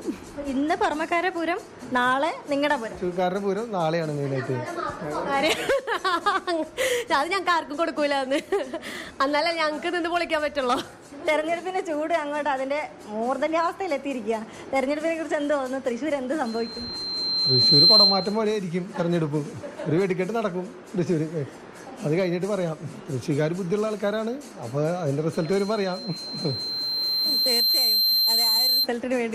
ഇന്ന് പറമക്കാരെ പൂരം നാളെ നിങ്ങളുടെ പൂരം പൂരം നാളെയാണ് അത് ഞങ്ങൾക്ക് ആർക്കും കൊടുക്കൂലെന്ന് എന്നാലേ ഞങ്ങൾക്ക് നിന്ന് പൊളിക്കാൻ പറ്റുള്ളൂ തെരഞ്ഞെടുപ്പിന്റെ ചൂട് അങ്ങോട്ട് അതിന്റെ മൂർധന്യ അവസ്ഥയിൽ എത്തിയിരിക്കുക തെരഞ്ഞെടുപ്പിനെ കുറിച്ച് എന്ത് തോന്നുന്നു തൃശ്ശൂർ എന്ത് സംഭവിക്കും തൃശ്ശൂർ കൊടമാറ്റം പോലെ ആയിരിക്കും തെരഞ്ഞെടുപ്പ് ഒരു വെടിക്കെട്ട് നടക്കും തൃശ്ശൂർ അത് കഴിഞ്ഞിട്ട് പറയാം തൃശ്ശൂർക്കാർ ബുദ്ധിയുള്ള ആൾക്കാരാണ് അപ്പോൾ അതിൻ്റെ റിസൾട്ട് വരും പറയാം തീർച്ചയായും അതെ ആ ഒരു റിസൾട്ടിന്